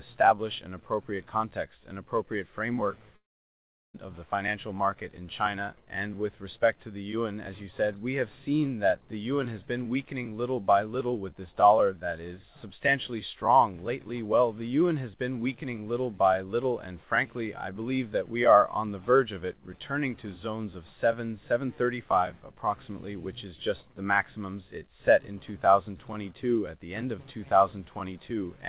establish an appropriate context, an appropriate framework of the financial market in China. And with respect to the yuan, as you said, we have seen that the yuan has been weakening little by little with this dollar that is substantially strong lately. Well, the yuan has been weakening little by little, and frankly, I believe that we are on the verge of it returning to zones of 7, 735 approximately, which is just the maximums it set in 2022 at the end of 2022